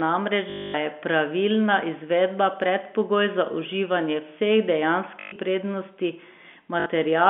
namreč, je pravilna izvedba predpogoj za uživanje vseh dejanskih prednosti materialov